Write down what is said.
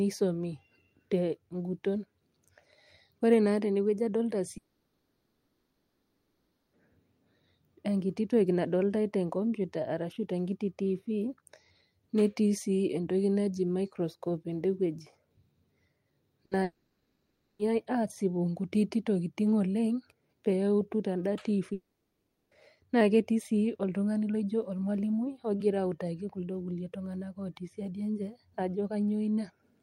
neisomi ten'guton. Ore naa tenewueji adolita sii enkiti toki nadolitai tenkomputa arashu tenkiti tiifi netii sii entoki naji microscope endewueji naaninye eitumiai aasipu nkutiti tokitin oleng' peeutu teinda tiifi Naa ketii sii oltung'ani laijo olmalimui ogira autaki kuldo kulie tung'anak otii siadi enche ajo kanyoo ina.